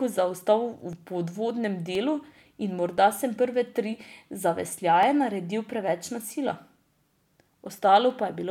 zaostal v podvodnem delu in morda sem prve tri zavesljaje naredil preveč na silo, ostalo pa je bilo